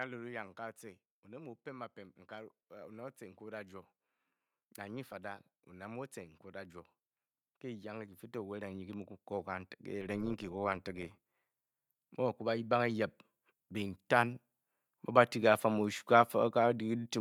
nang gi fada oned mu o-tce mu-oda-juo, ke-yanghe kifeto kerenghe ba-yip benteng ba-te kafa-mtim